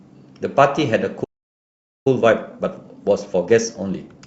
the party had a cool vibe but was for guests only